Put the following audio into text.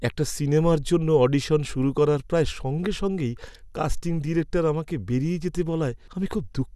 একটা সিনেমার জন্য অডিশন শুরু করার প্রায় সঙ্গে সঙ্গেই কাস্টিং ডিরেক্টর আমাকে বেরিয়ে যেতে বলায় আমি খুব দুঃখ